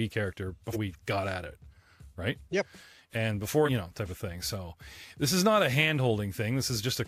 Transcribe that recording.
character before we got at it, right? Yep. And before you know, type of thing. So this is not a hand holding thing. This is just a